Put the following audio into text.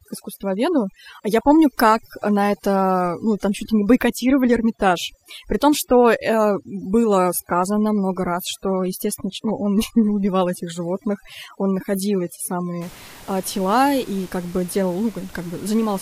к искусствоведу. Я помню, как на это, ну, там чуть ли не бойкотировали Эрмитаж. При том, что э, было сказано много раз, что, естественно, ну, он не убивал этих животных, он находил эти самые э, тела и как бы делал, ну, как бы занимался